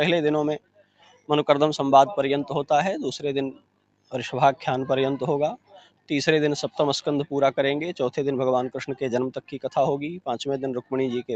पहले दिनों में मनुकर्दम संवाद पर्यंत होता है दूसरे दिन ऋषभाख्यान पर्यंत होगा तीसरे दिन सप्तम स्कंद पूरा करेंगे चौथे दिन भगवान कृष्ण के जन्म तक की कथा होगी पाँचवें दिन रुक्मणी जी के